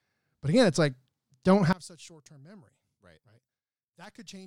but again, it's like don't have such short term memory, right? Right that could change